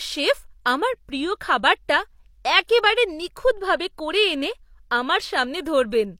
Chef আমার প্রিয় খাবারটা একেবারে নিখুঁতভাবে করে এনে আমার সামনে ধরবেন!